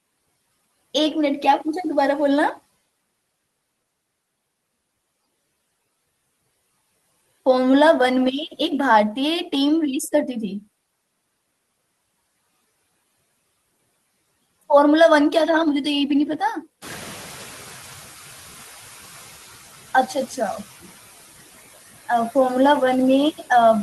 एक मिनट क्या पूछा दोबारा बोलना फॉर्मूला वन में एक भारतीय टीम रेस करती थी फॉर्मूला वन क्या था मुझे तो ये भी नहीं पता अच्छा अच्छा ओके फॉर्मूला वन में अ,